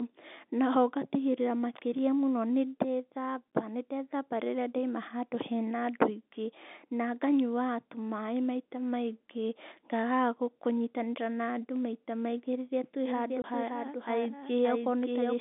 Na ho ngatigĩrĩra makĩria mũno nĩ ndethamba, nĩ ndethamba rĩrĩa ndoima handũ hena andũ aingĩ. Na nganyuaga tũmaĩ maita maingĩ na ngaga kũnyitanĩra na andũ maita maingĩ rĩrĩa twĩ handũ ha aingĩ okorwo nĩ ta